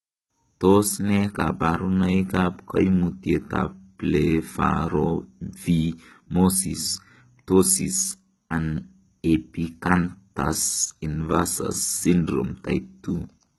Tos nee koborunoikab koimutietab Blepharophimosis, ptosis, and epicanthus inversus syndrome type 2?